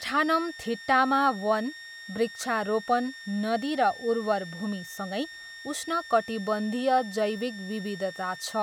पठानमथिट्टामा वन, वृक्षारोपण, नदी र उर्वर भूमिसगैँ उष्णकटिबन्धीय जैविक विविधता छ।